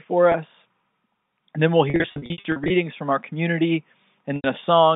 for us. And then we'll hear some Easter readings from our community and then a song